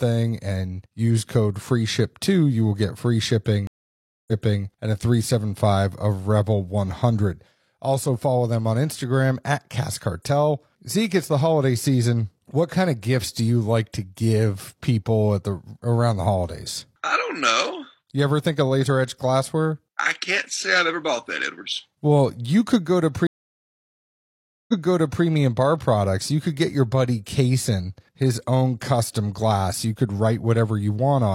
thing and use code FREESHIP2, you will get free shipping and a 375 of Rebel 100. Also, follow them on Instagram at Cask Cartel. Zeke, it's the holiday season. What kind of gifts do you like to give people at the around the holidays? I don't know. You ever think of laser edge glassware? I can't say I've ever bought that, Edwards. Well, you could go to Premium Bar Products. You could get your buddy Kaysen his own custom glass. You could write whatever you want on